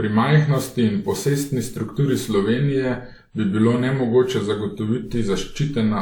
Pri majhnosti in posestni strukturi Slovenije bi bilo nemogoče zagotoviti zaščitena